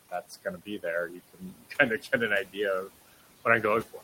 that's going to be there you can kind of get an idea of what i'm going for